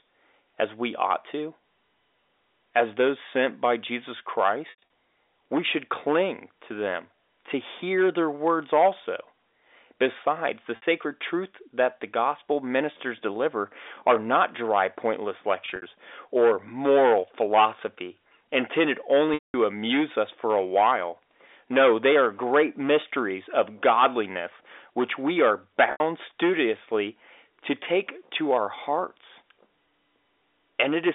as we ought to, as those sent by Jesus Christ, we should cling to them to hear their words also. Besides, the sacred truth that the gospel ministers deliver are not dry, pointless lectures or moral philosophy intended only to amuse us for a while. No, they are great mysteries of godliness which we are bound studiously to take to our hearts. And it is